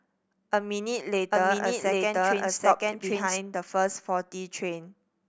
a minute later a second train stopped behind the first faulty train